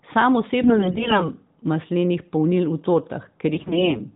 Sam osebno ne delam maslenih polnil v tortah, ker jih ne jem.